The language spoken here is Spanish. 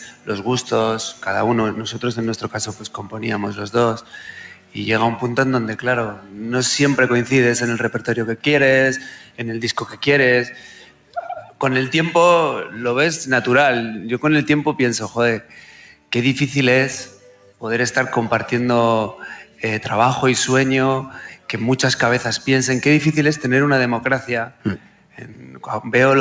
los gustos, cada uno, nosotros en nuestro caso pues componíamos los dos, y llega un punto en donde, claro, no siempre coincides en el repertorio que quieres, en el disco que quieres. Con el tiempo lo ves natural. Yo con el tiempo pienso, joder, qué difícil es poder estar compartiendo eh, trabajo y sueño, que muchas cabezas piensen, qué difícil es tener una democracia. Mm veo lo